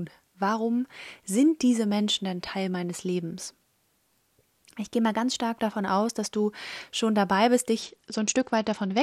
Warum sind diese Menschen denn Teil meines Lebens? Ich gehe mal ganz stark davon aus, dass du schon dabei bist, dich so ein Stück weit davon